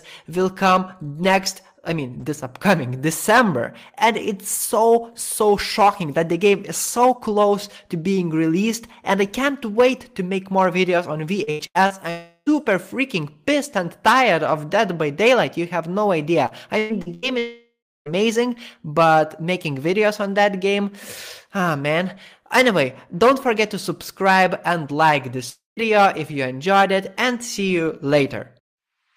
will come next I mean, this upcoming December. And it's so, so shocking that the game is so close to being released and I can't wait to make more videos on VHS. I'm super freaking pissed and tired of Dead by Daylight, you have no idea. I mean, the game amazing, but making videos on that game, ah man. Anyway, don't forget to subscribe and like this video if you enjoyed it and see you later.